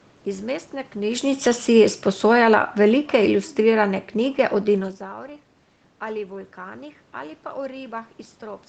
Iz mestne knjižnice si je izposojala velike ilustrirane knjige o dinozavrih ali vulkanih ali pa o ribah iz tropskih